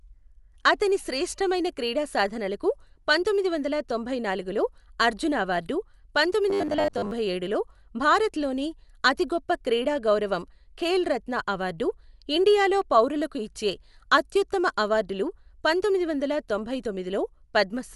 అతని శ్రేష్ఠమైన క్రీడా సాధనలకు పంతొమ్మిది వందల తొంభై నాలుగులో అర్జున అవార్డు, పంతొమ్మిది వందల తొంభై ఏడులో భారత్ లోనే అతి గొప్ప క్రీడా గౌరవం ఖేల్ రత్న అవార్డు, ఇండియాలో పౌరులకు ఇచ్చే అత్యుత్తమ అవార్డులు పంతొమ్మిది వందల తొంభై తొమ్మిదిలో పద్మశ్రీ,